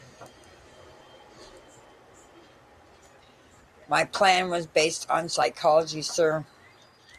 My plan was based on psychology, sir.